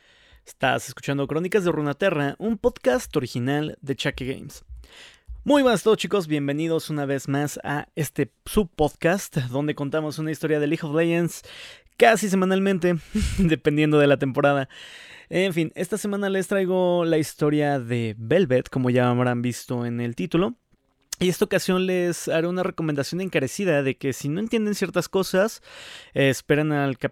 Estás escuchando Crónicas de Runaterra, un podcast original de Chaque Games. Muy buenas todos chicos, bienvenidos una vez más a este subpodcast donde contamos una historia de League of Legends casi semanalmente, dependiendo de la temporada. En fin, esta semana les traigo la historia de Velvet, como ya habrán visto en el título. Y esta ocasión les haré una recomendación encarecida de que si no entienden ciertas cosas, esperen al